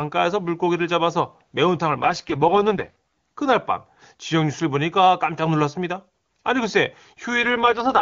강가에서 물고기를 잡아서 매운탕을 맛있게 먹었는데 그날 밤 지역 뉴스를 보니까 깜짝 놀랐습니다. 아니 글쎄 휴일을 맞아서